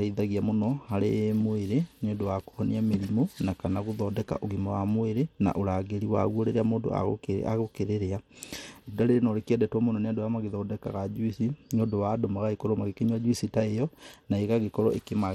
nĩrĩgĩteithagia mũno, harĩ mwĩrĩ, nĩũndũ wa kũhonia mĩrimũ, na kana gũthondeka ũgima wa mwĩrĩ na ũrangĩri waguo rĩrĩa mũndũ agũkĩrĩrĩa. Itunda rĩrĩ no rĩkĩendetũo mũno nĩ andũ arĩa magĩthondekaga juici, nĩũndũ wa andũ magagĩkorwo magĩkĩnyua juici ta ĩyo, na ĩgagĩkorwo ĩkĩmagĩrĩria